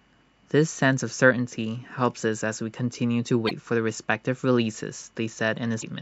this sense of certainty helps us as we continue to wait for the respective releases they said in A statement